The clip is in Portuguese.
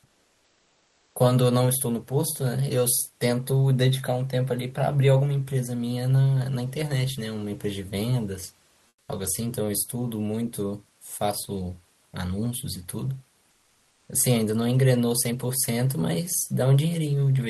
quando eu não estou no posto, né? Eu s- tento dedicar um tempo ali para abrir alguma empresa minha na, na internet, né? Uma empresa de vendas, algo assim. Então eu estudo muito, faço anúncios e tudo. Assim, ainda não engrenou cem por cento mas dá um dinheirinho de vez